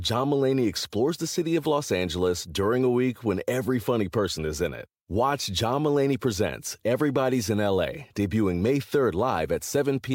John Mulaney explores the city of Los Angeles during a week when every funny person is in it. Watch John Mulaney Presents Everybody's in LA, debuting May 3rd live at 7 p.m.